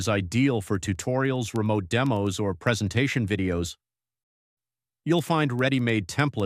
is ideal for tutorials, remote demos, or presentation videos you'll find ready-made templates